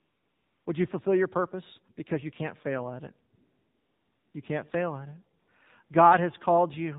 Would you fulfill your purpose? Because you can't fail at it. You can't fail at it. God has called you